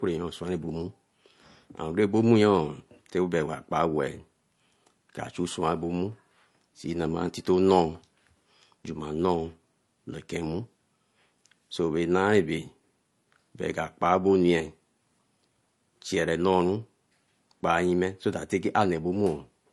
yor swanri sin mmu and ngebu mmu yor kara kpa weeh ka chu swan bo mu see nama ntito nnoo, juma nnoo eken mu so boi nari bae ah ba ko kpa bo nuye, cheere nooru, kpa yime so that tay ki ah lobo mmu oo